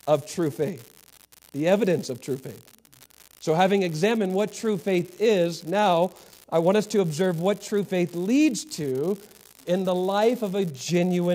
of true faith. The evidence of true faith. So, having examined what true faith is, now I want us to observe what true faith leads to in the life of a genuine